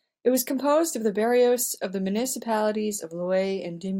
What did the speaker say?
It was composed of the barrios of the municipalities of Loay and